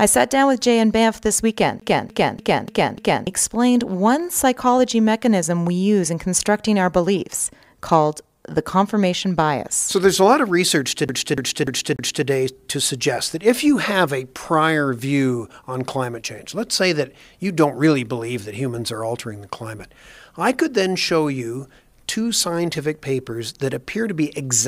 I sat down with Jay and Banff this weekend, explained one psychology mechanism we use in constructing our beliefs called the confirmation bias. So, there's a lot of research today to suggest that if you have a prior view on climate change, let's say that you don't really believe that humans are altering the climate, I could then show you two scientific papers that appear to be